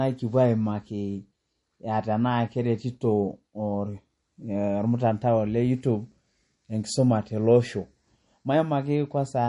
kipuo aimaki tena keretito olmutandao le YouTube enkisuma tele osho Maimaki kwasa